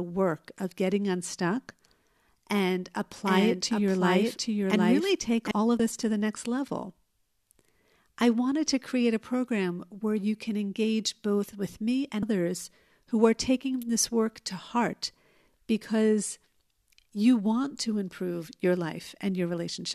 work of getting unstuck and apply it to your life and really take all of this to the next level. I wanted to create a program where you can engage both with me and others who are taking this work to heart because you want to improve your life and your relationships.